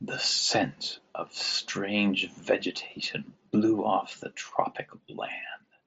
The scents of strange vegetation blew off the tropic land.